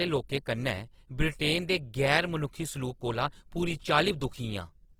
लोकें कन्नै ब्रिटेन दे गैर-मनुक्खी सलूक कोला पूरी चाल्ली दुखी आं।